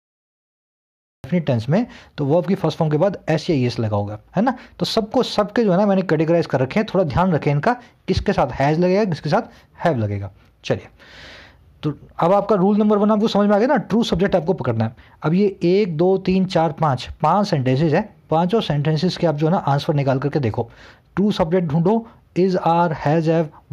भी indefinite tense में तो वर्ब की फर्स्ट फॉर्म के बाद एस या एस लगा होगा है ना तो सबको सबके जो है ना मैंने कैटेगराइज कर रखे हैं थोड़ा ध्यान रखें इनका किसके साथ हैज़ लगेगा किसके साथ हैव लगेगा चलिए तो अब आपका रूल नंबर वन आपको समझ में आ गया ना ट्रू सब्जेक्ट आपको पकड़ना है अब ये एक दो तीन चार पाँच पाँच सेंटेंसेज है पांचों सेंटेंसेस के आप जो है ना आंसर निकाल करके देखो ट्रू सब्जेक्ट ढूंढो इज़ आर हैज़ हैव